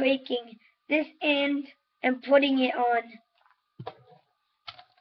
taking this end and putting it on